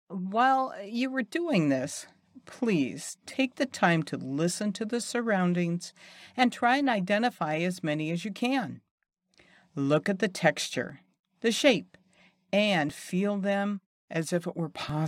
while uh, you were doing this, please take the time to listen to the surroundings and try and identify as many as you can. Look at the texture, the shape, and feel them as if it were